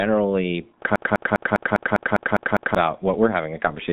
generally kind about what we're having a conversation